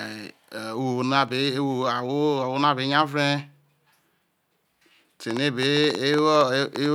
eh uwono no uwuho ahwo no abe ny avre re ero ebe ewo ewo